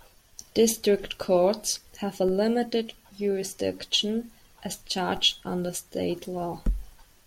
District Courts have a limited jurisdiction as charged under state law.